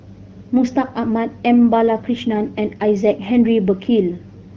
Mustaq Ahmad M Balakrishnan and Isaac Henry Burkill